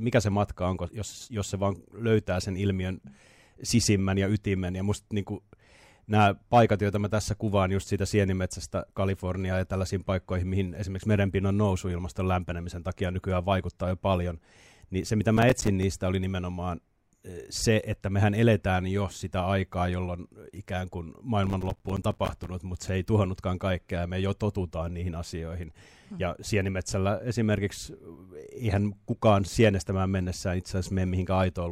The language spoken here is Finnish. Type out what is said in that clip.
mikä se matka on, jos, jos se vaan löytää sen ilmiön sisimmän ja ytimen. Ja musta niin kuin, nämä paikat, joita mä tässä kuvaan just siitä sienimetsästä Kaliforniaa ja tällaisiin paikkoihin, mihin esimerkiksi merenpinnan nousu ilmaston lämpenemisen takia nykyään vaikuttaa jo paljon, niin se mitä mä etsin niistä oli nimenomaan se, että mehän eletään jo sitä aikaa, jolloin ikään kuin maailmanloppu on tapahtunut, mutta se ei tuhannutkaan kaikkea ja me jo totutaan niihin asioihin. Hmm. Ja sienimetsällä esimerkiksi ihan kukaan sienestämään mennessään itse asiassa mene mihinkään aitoon